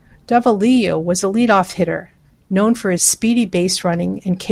Davalillo was a leadoff hitter known for his speedy baserunning and